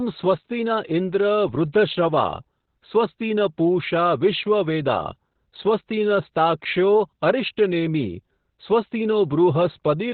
સ્વસ્તિના ઈન્દ્ર, વૃઘ્ધશ્રવા, સ્વસ્તિ ન પૂષા, વિશ્વવેદા, સ્વસ્તિ ન સ્તાક્ષ્યો, અરિષ્ટનેમિ, સ્વસ્તિનો, બૃહસ્પતિર્દધાતું!.